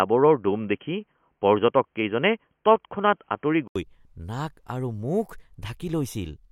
জাবৰৰ দ'ম দেখি পৰ্যটককেইজনে তৎক্ষণাত আঁতৰি গৈ নাক আৰু মুখ ঢাকি লৈছিল।